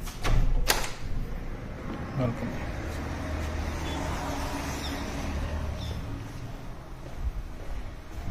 welcome